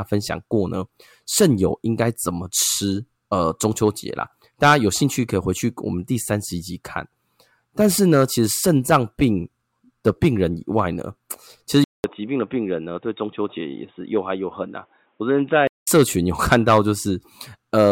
分享过呢，肾友应该怎么吃呃中秋节啦。大家有兴趣可以回去我们第三十一集看。但是呢，其实肾脏病的病人以外呢，其实有个疾病的病人呢，对中秋节也是又爱又恨呐。我之前在社群有看到，就是